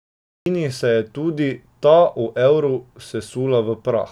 zgodovini se je tudi ta o evru sesula v prah.